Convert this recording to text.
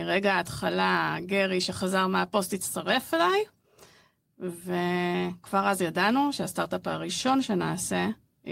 מרגע ההתחלה גרי שחזר מהפוסט הצטרף אליי, וכבר אז ידענו שהסטארט-אפ הראשון שנעשה